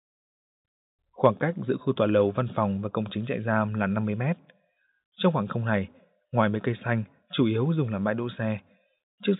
Khoảng cách giữa khu tòa lầu văn phòng và cổng chính trại giam là 50 mét. Trong khoảng không này, Ngoài mấy cây xanh, chủ yếu dùng làm bãi đỗ xe. Chiếc